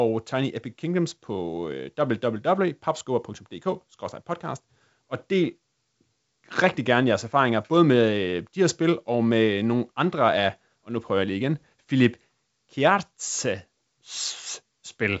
og Tiny Epic Kingdoms på øh, podcast og del rigtig gerne jeres erfaringer, både med øh, de her spil og med nogle andre af, og nu prøver jeg lige igen, Philip Kjartse spil.